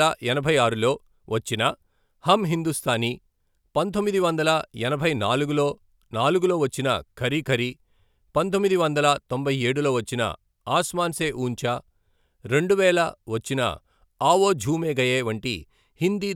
ఎనభై ఆరులో వచ్చిన హమ్ హిందుస్తానీ, పంతొమ్మిది వందల ఎనభై నాలుగులో నాలుగులో వచ్చిన ఖరీ ఖరీ, పంతొమ్మిది వందల తొంభై ఏడులో వచ్చిన ఆస్మాన్ సే ఊంచా, రెండువేల వచ్చిన ఆవో ఝూమే గయే వంటి హిందీ